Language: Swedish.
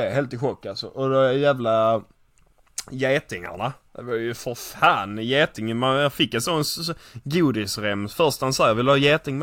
är helt i chock alltså. Och det är jävla getingarna. Det var ju för fan geting. man fick en sån godisrem. Först han säger, vill du ha geting med